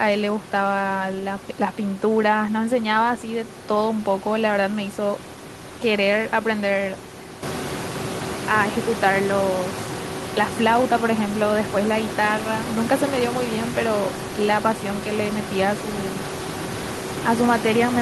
a él le gustaba la- las pinturas, nos enseñaba así de todo un poco. La verdad me hizo querer aprender a ejecutar los, la flauta, por ejemplo, después la guitarra. Nunca se me dio muy bien, pero la pasión que le metía a su, a su materia me